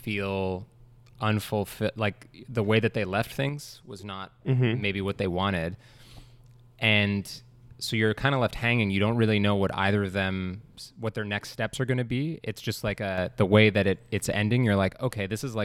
feel unfulfilled. Like the way that they left things was not mm-hmm. maybe what they wanted, and so you're kind of left hanging. You don't really know what either of them, what their next steps are going to be. It's just like a uh, the way that it it's ending. You're like, okay, this is like